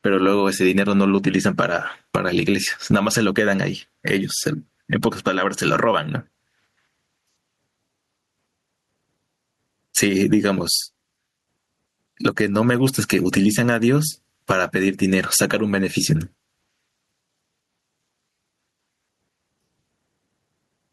pero luego ese dinero no lo utilizan para, para la iglesia. Nada más se lo quedan ahí. Ellos, se- en pocas palabras, se lo roban, ¿no? Sí, digamos, lo que no me gusta es que utilizan a Dios para pedir dinero, sacar un beneficio, ¿no?